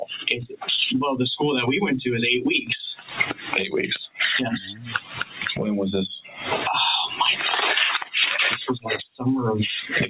It's, well, the school that we went to is eight weeks. Eight weeks. Yes. When was this? Oh my god this was like summer of. Because